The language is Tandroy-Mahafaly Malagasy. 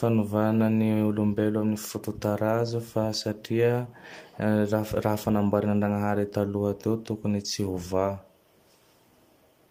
fanovana ny olombelo amin'ny foto-taraza fa satria raha raha fa namboarin-Dragnahary taloha teo tokony tsy hovà.